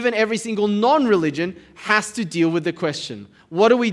every single non religion, has to deal with the question what do we do